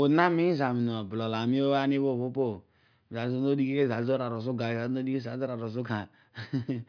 mode namiin zami nobubol ami ani- obhobh opo, izal ezoor nodighi kolo izal ezoor arizuga